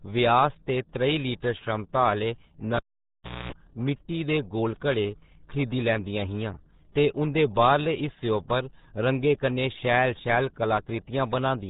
व्यास ते त्रेई लीटर क्षमता आह्‌ले मिट्टी दे गोल घड़े खरीदी लैंदियां हियां ते उं'दे बाह्‌रले हिस्से उप्पर रंगें कन्नै शैल-शैल कलाकृतियां बनांदियां